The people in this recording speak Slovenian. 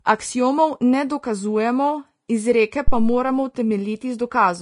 Aksiomov ne dokazujemo, izreke pa moramo utemeljiti z dokazom.